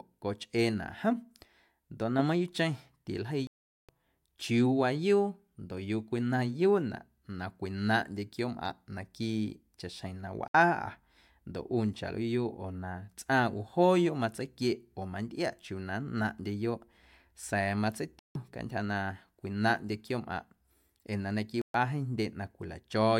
cochꞌeenaꞌ jom ndoꞌ na mayuuꞌcheⁿ tiljeiyo̱ chiuuwaa yuu ndoꞌ yuu cwinayuunaꞌ na cwinaⁿꞌndye quiooꞌmꞌaⁿꞌ naquiiꞌ chaꞌxjeⁿ na wꞌaaꞌa ndoꞌ ꞌu nchaꞌ lꞌuuyuꞌ na tsꞌaⁿ ꞌu jooyoꞌ matseiquieꞌ oo mantꞌiaꞌ chiuu na nnaⁿꞌndyeyoꞌ sa̱a̱ matseitiu cantyja na cwinaꞌndye quiooꞌmꞌaⁿꞌ ee na naquiiꞌ wꞌaa jeeⁿ jndye ꞌnaⁿ na cwileicho̱o̱ya